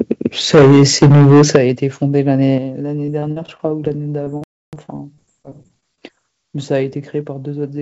ça, a- c'est nouveau, ça a été fondé l'année l'année dernière, je crois, ou l'année d'avant. Enfin, voilà. Mais ça a été créé par deux autres